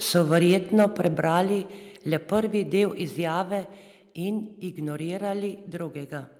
so verjetno prebrali le prvi del izjave in ignorirali drugega.